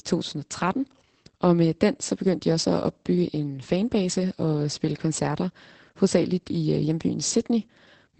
2013, og med den så begyndte de også at opbygge en fanbase og spille koncerter, hovedsageligt i øh, hjembyen Sydney.